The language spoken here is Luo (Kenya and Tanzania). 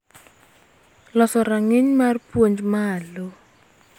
Loso rang�iny mar puonj malo.